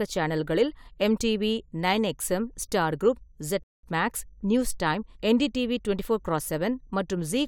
சேனல்களில், MTV, nine XM, Star group, Set Max, News Time, NDTV twenty four cross seven மற்றும் ஜீ